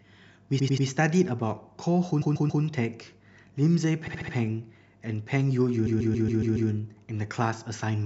we studied about Koh Hoon Teck Lim Tze Peng and Peng Yuyun in the class assignment